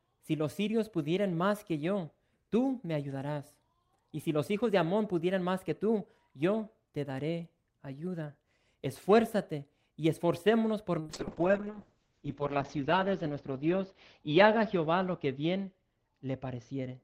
si los sirios pudieran más que yo, tú me ayudarás. Y si los hijos de Amón pudieran más que tú, yo te daré ayuda. Esfuérzate y esforcémonos por nuestro pueblo y por las ciudades de nuestro Dios, y haga Jehová lo que bien le pareciere.